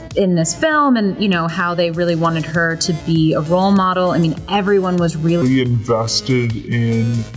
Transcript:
in this film and you know how they really wanted her to be a role model. I mean, everyone was really invested in